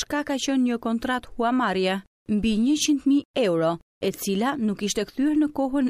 shka ka qënë një kontrat huamarje, mbi 100.000 euro, e cila nuk ishte këthyrë në kohën